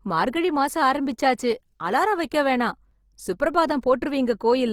மார்கழி மாசம் ஆரம்பிச்சாச்சு, அலாரம் வைக்க வேணாம், சுப்ரபாதம் போட்ருவீங்க கோயில்ல!